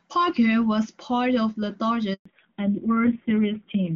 Parker was part of the Dodgers' and World Series teams.